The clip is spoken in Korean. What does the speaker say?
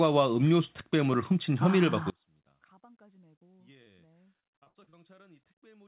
사과와 음료수 택배물을 훔친 혐의를 아, 받고 있습니다. 가방까지 메고. 예. 네. 앞서 경찰은 이 택배물이 자꾸